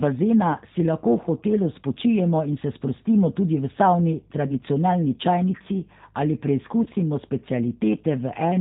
bazena si lahko v hotelu spočijemo in se sprostimo tudi v savni, tradicionalni čajnici ali preizkusimo specialitete v